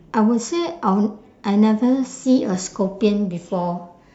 I would say I would I never see a scorpion before